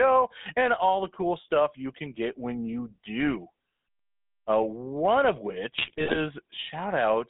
show and all the cool stuff you can get when you do. Uh, one of which is shout outs